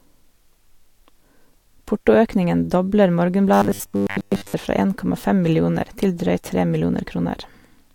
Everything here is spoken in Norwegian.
Portoøkningen dobler Morgenbladets portoutgifter fra 1,5 millioner til drøyt tre millioner kroner.